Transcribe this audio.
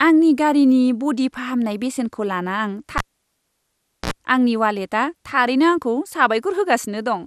आंनि गारिनि ब'डि फाहामनाय बेसेनखौ लाना आं आंनि वालेटआ थारैनो आंखौ साबायखर होगासिनो दं!